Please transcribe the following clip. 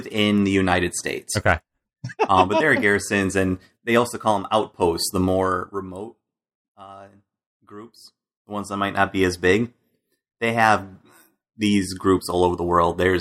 within the United States. Okay. um, but there are garrisons, and they also call them outposts, the more remote uh, groups, the ones that might not be as big. They have these groups all over the world. There's